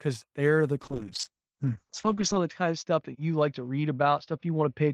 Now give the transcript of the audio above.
because they're the clues. Hmm. Let's focus on the kind of stuff that you like to read about, stuff you want to pay